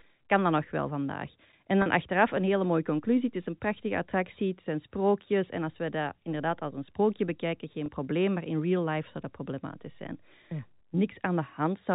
kan dat nog wel vandaag? En dan achteraf een hele mooie conclusie. Het is een prachtige attractie, het zijn sprookjes. En als we dat inderdaad als een sprookje bekijken, geen probleem. Maar in real life zou dat problematisch zijn. Ja. Niks aan de hand zouden